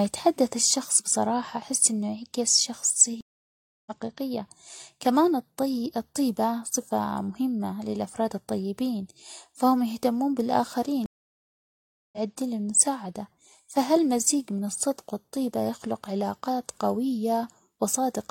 يتحدث الشخص بصراحة أحص إنو يعكس شخصيته الحقيقية، كمان الطي-الطيبة صفة مهمة للأفراد الطيبين فهم يهتمون بالآخرين مستعدين للمساعدة، فهالمزيج من الصدق والطيبة يخلق علاقات قوية وصادقة.